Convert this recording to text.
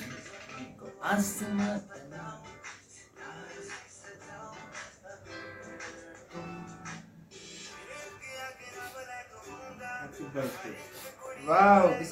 वाह hmm.